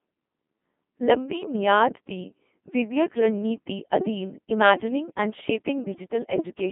ਲੰਬੀ ਮਿਆਦ ਦੀ ਵਿੱਦਿਅਕ ਰਣਨੀਤੀ ਅਧੀਨ imagining and shaping digital education